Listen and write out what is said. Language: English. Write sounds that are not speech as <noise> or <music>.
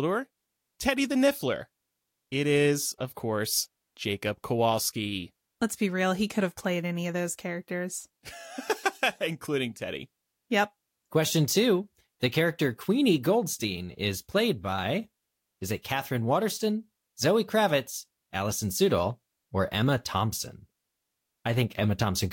Dumbledore, Teddy the Niffler. It is, of course, Jacob Kowalski. Let's be real, he could have played any of those characters, <laughs> including Teddy. Yep. Question two The character Queenie Goldstein is played by, is it Katherine Waterston, Zoe Kravitz, Alison Sudol, or Emma Thompson. I think Emma Thompson